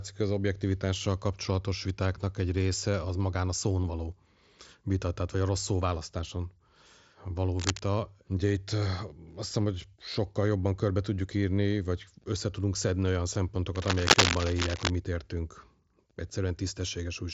látszik, hogy az objektivitással kapcsolatos vitáknak egy része az magán a szón való vita, tehát vagy a rossz szóválasztáson való vita. Ugye itt azt hiszem, hogy sokkal jobban körbe tudjuk írni, vagy össze tudunk szedni olyan szempontokat, amelyek jobban leírják, hogy mit értünk egyszerűen tisztességes